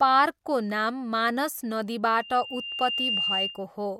पार्कको नाम मानस नदीबाट उत्पत्ति भएको हो।